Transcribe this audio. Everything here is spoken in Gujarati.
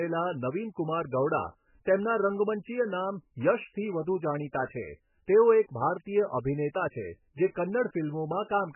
જન્મેલા નવીન કુમાર ગૌડા, તેમના રંગમંચીય નામ યશથી વધુ જાણીતા છે, તેઓ એક ભારતીય અભિનેતા છે, જે કન્નડ ફિલ્મોમાં કામ